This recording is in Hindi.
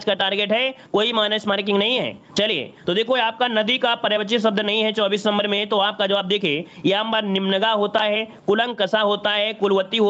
का टारगेट है कोई माइनस मार्किंग नहीं है चलिए तो देखो आपका नदी का पर्यवचित शब्द नहीं है चौबीस नंबर में तो आपका जवाब देखिए यहां पर निम्नगा होता है कुलंकसा होता है कुलवती